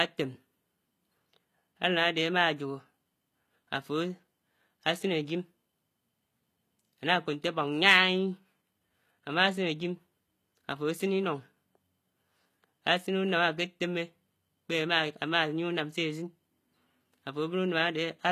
àtèm ádán ádè ámáyòhò àfò àsin áyim àdákòp ntè ábòng nyài ámásin áyim àfò àsin inung àsin unám ákè témmè koèdè ámamè unám sè ásin àfò ábèn unàm ádè